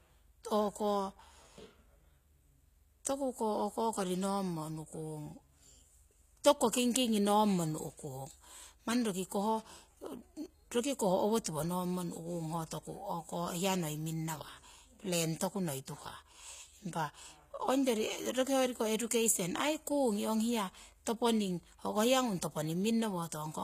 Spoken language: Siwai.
kung toku ko king king kite, kori howokwo nohmo núkung ho pian toku noi túhah. Aii ong kori education kukie aii ong hia toponang mingnowo tong